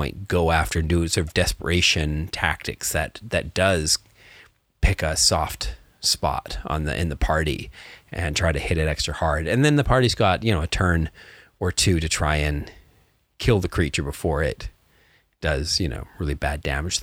point go after and do sort of desperation tactics that that does pick a soft spot on the in the party and try to hit it extra hard. And then the party's got you know a turn or two to try and kill the creature before it does you know really bad damage to